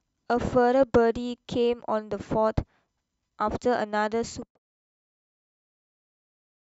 a further birdie came on the fourth after another superb approach shot